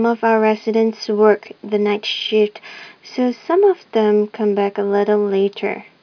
of our residents work the night shift so some of them come back A little later